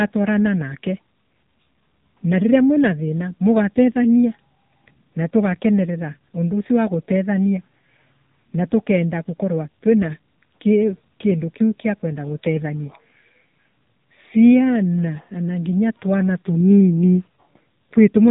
muratwarana nake na riria mwina thina. mugatethania na tugakonerera undu ucio wa kutethania na tukenda gukorwo twina kindu kiu gia kutethania. Ciana ana nginya twana tunini kwi tumwe